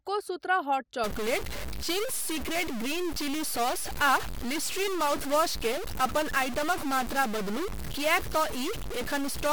Cocosutra hot chocolate, Ching's secret green chilli sauce आ Listerine mouthwash के अपन आइटमक मात्रा बदलु किएक तँ ई एखन